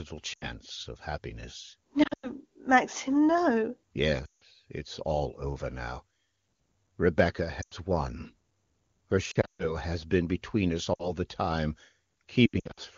little chance of happiness. No, Maxim, no. Yes, it's all over now. Rebecca has won. Her shadow has been between us the time, keeping us